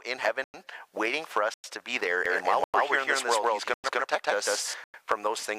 in heaven waiting for us to be there. And while we're here in this world, he's going to protect us from those things